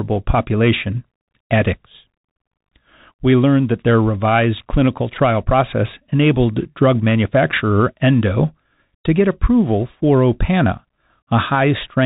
population, addicts we learned that their revised clinical trial process enabled drug manufacturer Endo to get approval for Opana, a high strength